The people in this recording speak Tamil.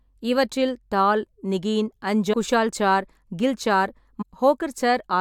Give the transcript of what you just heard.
இவற்றில் தால், நிகீன், அஞ்சார், குஷால் சார், கில் சார் ஹோகர்சர்